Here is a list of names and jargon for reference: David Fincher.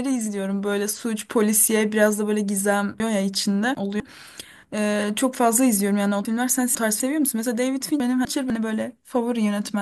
izliyorum. Böyle suç, polisiye, biraz da böyle gizem oluyor ya içinde. Ee, çok fazla izliyorum yani o tarz filmler. Sen seviyor musun? Mesela David Fincher benim hani böyle favori yönetmenlerim